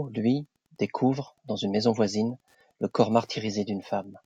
lui, découvre, dans une maison voisine, le corps martyrisé d'une femme...